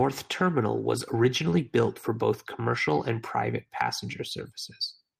North Terminal was originally built for both commercial and private passenger services.